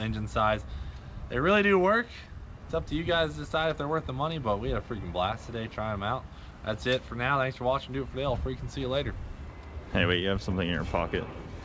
engine size they really do work it's up to you guys to decide if they're worth the money but we had a freaking blast today trying them out that's it for now thanks for watching do it for Dale freaking see you later hey wait you have something in your pocket